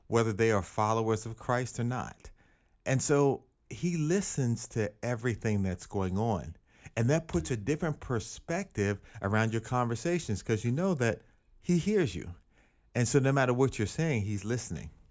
whether they are followers of Christ or not. And so he listens to everything that's going on. And that puts a different perspective around your conversations because you know that he hears you. And so no matter what you're saying, he's listening.